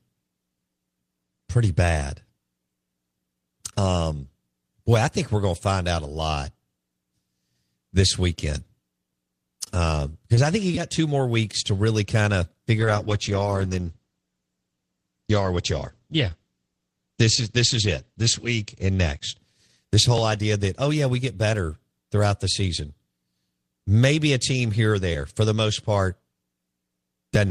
pretty bad. Um, boy, I think we're going to find out a lot this weekend um, because I think you got two more weeks to really kind of figure out what you are, and then you are what you are. Yeah, this is this is it. This week and next, this whole idea that oh yeah, we get better throughout the season. Maybe a team here or there, for the most part, doesn't